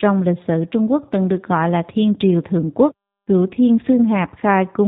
Trong lịch sử Trung Quốc từng được gọi là Thiên Triều Thượng Quốc, cửu thiên xương hạp khai cung